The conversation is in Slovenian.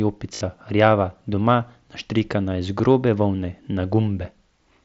jopica, rjava, doma naštrikana iz grobe volne, na gumbe.